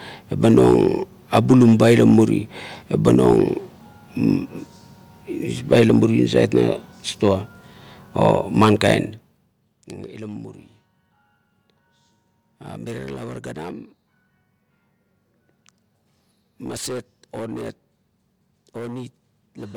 eba nong abuluma ba ila muri nasait na stoa, man kain ila mumuru a mirie ara lap ganam maset onet onit la